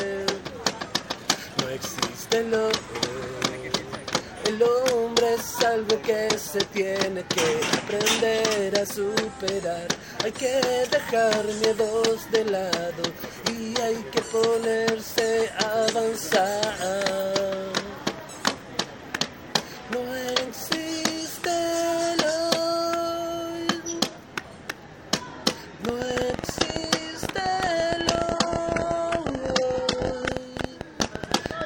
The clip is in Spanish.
No existe lo el es algo que se tiene que aprender a superar. Hay que dejar miedos de lado y hay que ponerse a avanzar.